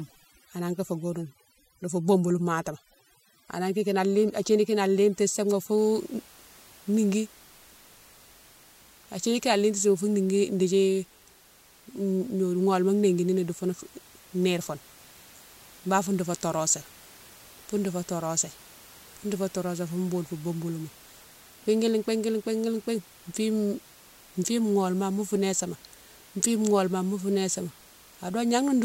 a nanti fou dodoma, difou boboli matima a thini kine a lété sima fo nigui, a thini kine lété sima fou nigui dékdi gnodiou, gholma nékini di foune fou nire foune ba fou difo torasa, fou difo torasé, foune difo torésé fou bou fou bobolima pékéli pékéli pékéli pé, fine fine gholma an moufinésema, fine gholma an moufinésema, ado gnanlé